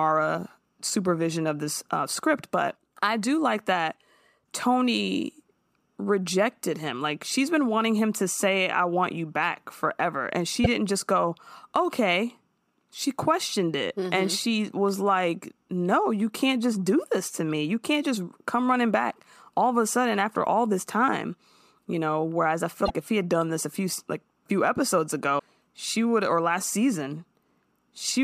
Mara supervision of this uh, script, but I do like that Toni rejected him. Like she's been wanting him to say, I want you back forever. And she didn't just go, okay. She questioned it mm-hmm. and she was like, no, you can't just do this to me. You can't just come running back all of a sudden after all this time you know whereas i feel like if he had done this a few like few episodes ago she would or last season she